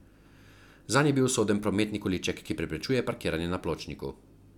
Zanj je bil usoden prometni količek, ki preprečuje parkiranje na pločniku.